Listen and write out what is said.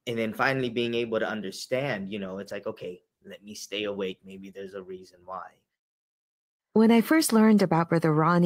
and then finally being able to understand you know it's like okay let me stay awake maybe there's a reason why when I first learned about Brother Ronnie